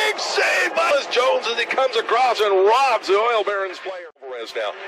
save by Nicholas Jones as he comes across and robs the Oil Barons player. Alvarez now.